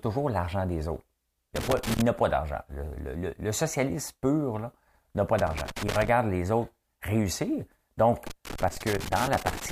toujours l'argent des autres. Il n'a pas, d'argent. Le, socialiste pur n'a pas d'argent. Il regarde les autres réussir. Donc, parce que dans la partie